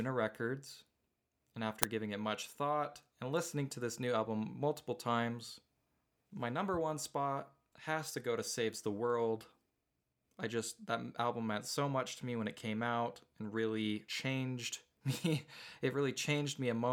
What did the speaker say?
records, and after giving it much thought and listening to this new album multiple times, my number one spot has to go to Saves the World. I just, that album meant so much to me when it came out and really changed me. it really changed me